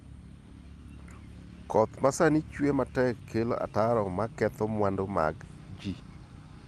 Koth ma sani chue matek kelo ataro ma ketho mwandu mag ji.